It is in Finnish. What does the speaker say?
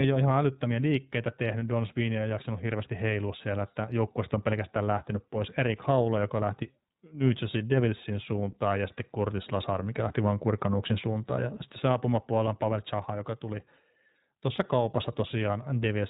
ei ole ihan älyttömiä liikkeitä tehnyt, Don Sweeney ei jaksanut hirveästi heilua siellä, että joukkueesta on pelkästään lähtenyt pois Erik Haula, joka lähti New Jersey Devilsin suuntaan, ja sitten Curtis Lazar, mikä lähti vain kurkanuksen suuntaan, ja sitten saapumapuolella on Pavel Chaha, joka tuli – tuossa kaupassa tosiaan